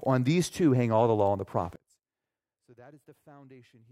On these two hang all the law and the prophets. So that is the foundation